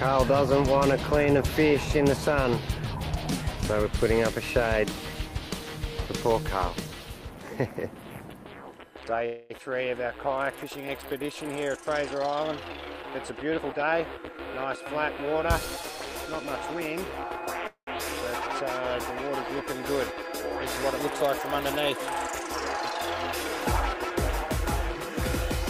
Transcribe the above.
Carl doesn't want to clean a fish in the sun. So we're putting up a shade for poor Carl. day three of our kayak fishing expedition here at Fraser Island. It's a beautiful day, nice flat water, not much wind, but uh, the water's looking good. This is what it looks like from underneath.